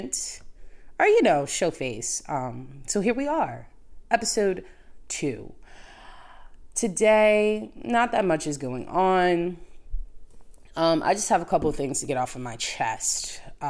or you know show face um so here we are episode two Today, not that much is going on. Um, I just have a couple of things to get off of my chest.